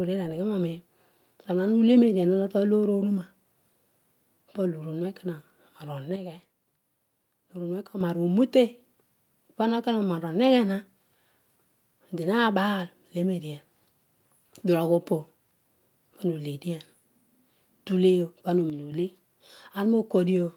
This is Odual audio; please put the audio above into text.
aegh nonin ibha nedian po alooy uruna onaar onufe, pana ekona oneer oreghena adioma been lemedian, udule pana oninole, anatunokidi oh pana oninole anatumookide oh